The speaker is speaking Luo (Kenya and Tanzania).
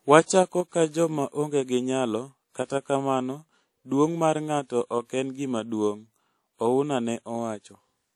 Wachako ka joma onge gi nyalo, kata kamano duong mar ng'ato ok en gima duong'," Ouna ne owacho.